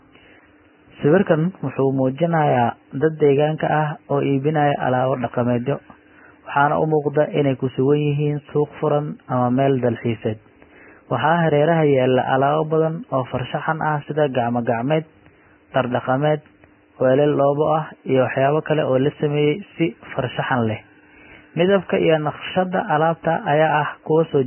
Sawirkan wuxuu muujinayaa dad deegaanka ah oo iibinaya alaabo dhaqameedyo, waxaana u muuqda inay ku sugan yihiin suuq furan ama meel dalxiiseed. Waxaa hareeraha yaalla alaabo badan oo farshaxan ah sida gacmo-gacmeed, dhar dhaqameed, weelal dhoobo ah, iyo waxyaabo kale oo la sameeyay si farshaxan leh. Midabka iyo naqshadda alaabta ayaa ah kuwo soo